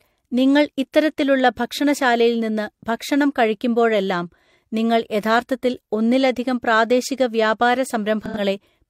നിങ്ങൾ ഇത്തരത്തിലുള്ള ഭക്ഷണശാലയില്‍നിന്ന് ഭക്ഷണം കഴിക്കുമ്പോഴെല്ലാം, നിങ്ങൾ യഥാർത്ഥത്തിൽ ഒന്നിലധികം പ്രാദേശിക വ്യാപാര സംരംഭങ്ങളെ